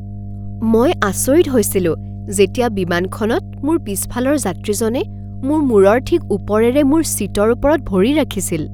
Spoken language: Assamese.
মই আচৰিত হৈছিলো যেতিয়া বিমানখনত মোৰ পিছফালৰ যাত্ৰীজনে মোৰ মূৰৰ ঠিক ওপৰেৰে মোৰ ছিটৰ ওপৰত ভৰি ৰাখিছিল!